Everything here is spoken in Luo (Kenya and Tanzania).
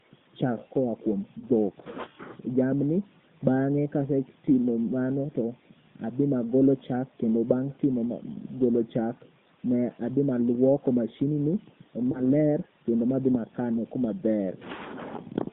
chak moa kuom dhok, jamni bange ka asetimo mano to a dhi ma agolo chak kendo bang golo chak ne adhi ma luoko mashidni maler kendo ma dhi ma kane kuma ber.